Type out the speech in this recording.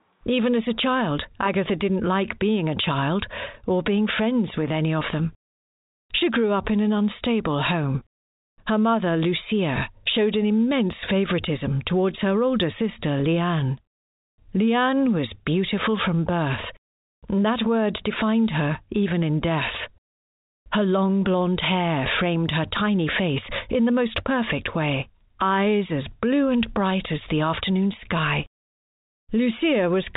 Even as a child, Agatha didn't like being a child or being friends with any of them. She grew up in an unstable home. Her mother, Lucia, showed an immense favouritism towards her older sister, Leanne. Leanne was beautiful from birth, and that word defined her even in death. Her long blonde hair framed her tiny face in the most perfect way, eyes as blue and bright as the afternoon sky. Lucia was